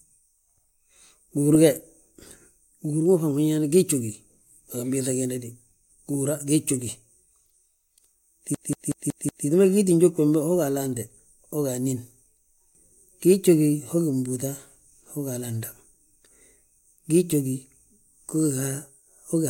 gihύri ge, gihύr ma faŋ ma nñaana ngi jόgi, a ginbiiŧa giinda ge dé, gihύri ge gii jjόgi, gii jjόgi. Titi ma gii ttin jόgi bembe ho ga alaante, ho ga anín, gii jjόgi ho gí mbύuta, ho ga hal andaŋ, gii jjόgi ho ga